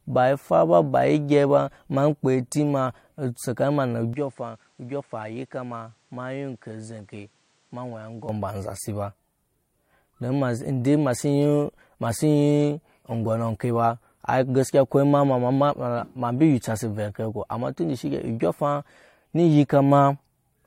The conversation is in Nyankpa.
ba fwa ba egei ba ma kpaa eti ma saka ni nu odyɔ afaŋ odyɔŋ afay a yike ama ema yu eŋke oze ŋke ema we aŋgɔm ba ezasi ba de ama si ya ŋgomɔ oŋke ba a gaskiya ko ema ma ema mi yucase ovɛ ŋke ko amma tunda ehike oduɔŋ afaŋ eni yike ama